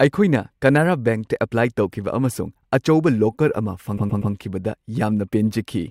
ꯑꯩꯈꯣꯏꯅ ꯀꯅꯥꯔꯥ ꯕꯦꯡꯛꯇ ꯑꯦꯄ꯭ꯂꯥꯏ ꯇꯧꯈꯤꯕ ꯑꯃꯁꯨꯡ ꯑꯆꯧꯕ ꯂꯣꯀꯔ ꯑꯃ ꯐꯪꯈꯤꯕꯗ ꯌꯥꯝꯅ ꯄꯦꯟꯖꯈꯤ